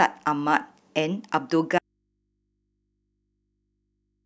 Ahmad and Abdul Ghani